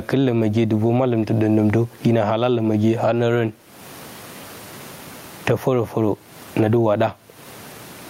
kɨl ləməgye dɨ vor malɨmtɨ ɗəmɗəmtə, hina ala ləməgye a nəngrən. Tə fərə fərə na dɨ wa ɗa.